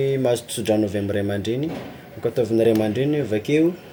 mahazo tso-drano avy amin'ny ray aman-dreny ankatoavin'ny ray aman-dreny, avakeo